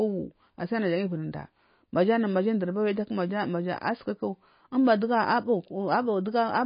wu asinajan viri nda maja anu amja indunuba magu abu